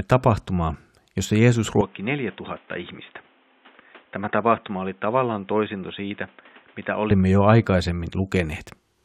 tapahtumaa, jossa Jeesus ruokki 4000 ihmistä. Tämä tapahtuma oli tavallaan toisinto siitä, mitä olimme jo aikaisemmin lukeneet.